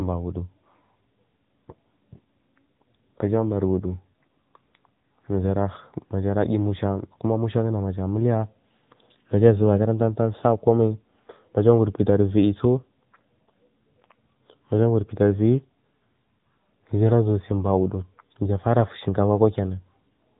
bawudu kuja barwudu majara majara yi musha kuma mushguda maja miliya naja ʒubagar tatan sakwamai majagwa idarnisu majagura pidawi najata ʒuwa sin bawudu jafara fu shankafa kwa